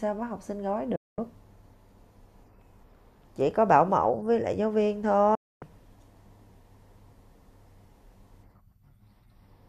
sao bắt học sinh gói được chỉ có bảo mẫu với lại giáo viên thôi